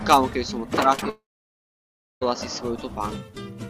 Kámo, keby som ho trafil, asi svoju topánu.